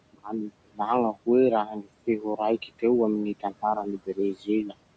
Mba mivolagna hoe raha-niseho raiky teo amy gny tantaran'i Brezila?